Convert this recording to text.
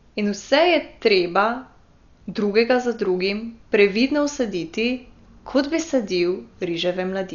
In vse je treba drugega za drugim previdno vsaditi, kot bi sadil riževe